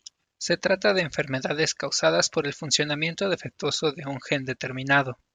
Se trata de enfermedades causadas por el funcionamiento defectuoso de un gen determinado.